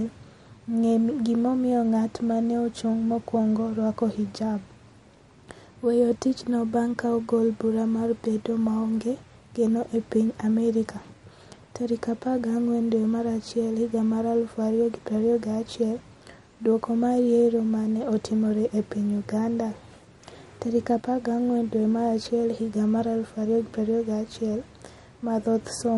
ng'e gimomiyo ng'at ma ne ochung' mokuongo rwako hijab â€ ?weyo tichnoâ€TM bang' ka ogol bura mar bedo maonge geno